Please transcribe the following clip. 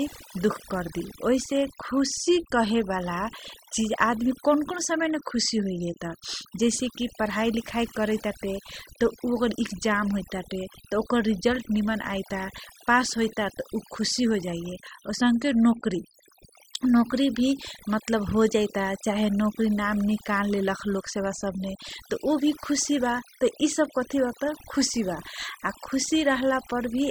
दुख करदि ओइसे खुसी कहेबाला चिज आदमिसब कौन कौन समयमे होइयेत । जैसे की परहाइ लिखाइ करैतबाते तह ओकर इकजाम होइताटे तह ओकर रिजल्ट निम्न आइता पास होइता खुसी होजाइए । औसनके नोकरी नोकरीभी मतलब होजाइतबा चाहे नोकरी नाम निकालेल लोकसेवा सबने उभि खुसी बा । तह इसब कथि बा तह खुसीबा आ खुसी रहलापरभि